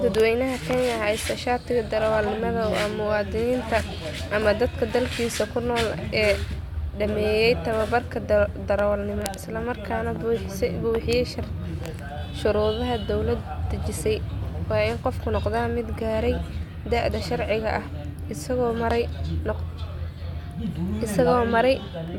Dadweyna kenya hasto shatiga darawal nimaada muadininta ama dadka dalkisa kunol dameye tawabarka darawal nimaada isla markasa nah buxiye shurudaha sowlaad dajise waa in qofku noqdaa miid gare daada sharciga ah isago maray